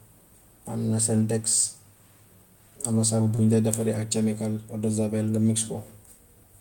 am na sentex, am na saabu bu ñu dee defaree ak eau de javel nga mixte ko,